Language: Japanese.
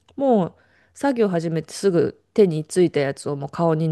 もう作業始めてすぐ手についたやつをもう顔に塗